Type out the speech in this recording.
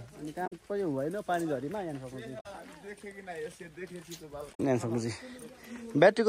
अनि काम पनि भएन पानी झरीमा यहाँ सक्नु चाहिँ ब्याट्रीको